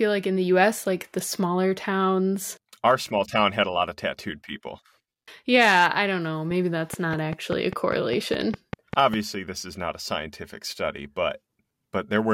feel like in the US, like the smaller towns. Our small town had a lot of tattooed people. Yeah, I don't know. Maybe that's not actually a correlation. Obviously, this is not a scientific study, but but there were